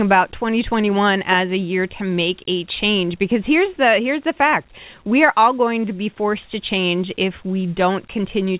about 2021 as a year to make a change. Because here's the here's the fact. We are all going to be forced to change if we don't continue